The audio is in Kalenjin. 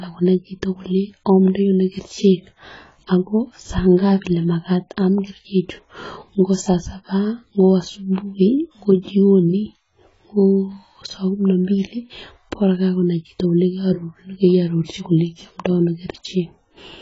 konai chito kole omdoi Ono kerichek ako saa ngapi ne makat aam kerichek chuu ngo saa sabai ngo chioni ngo saa kumi na mbili Bora kakonai chito kou yekeororchi kole kiomdo Ono kerichek,